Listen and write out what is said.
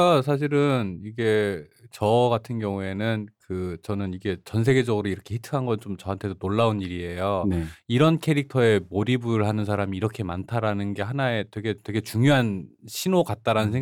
그러니까 사실은 이게 저 같은 경우에는 그 저는 이게 전 세계적으로 이렇게 히트한 건 좀 저한테도 놀라운 일이에요. 네. 이런 캐릭터에 몰입을 하는 사람이 이렇게 많다라는 게 하나의 되게 되게 중요한 신호 같다라는 음.